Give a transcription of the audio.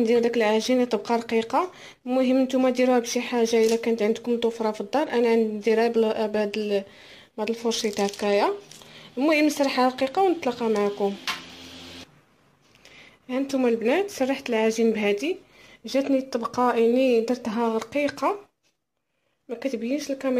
غندير داك العجينه تبقى رقيقه المهم نتوما ديروها بشي حاجه الا كانت عندكم طفره في الدار انا نديرها بهاد بهاد الفرشيطه هكايا المهم نسرحها رقيقه ونتلاقى معكم هانتوما البنات سرحت العجين بهادي جاتني الطبقه يعني درتها رقيقه ما كتبينش الكاميرا